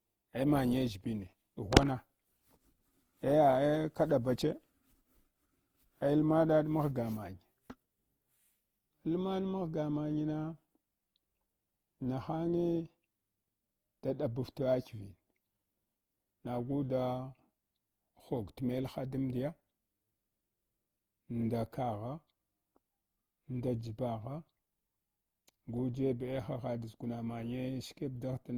Eh manye ʒshibine ɗughwana aya eh kaɗabache ai almanaɗ maghga manya alman maghga manyena, nahanye da ɗabaf tava dkuine nagu da hogtmelha damdiya nda kagha, nda jibagha gujebe hahaɗ ʒuguna manyene shikeh dahdinana